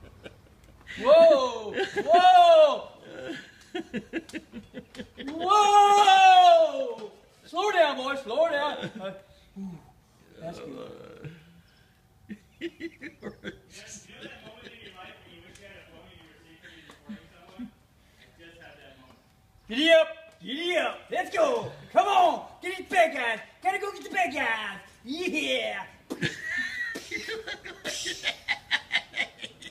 Yeah!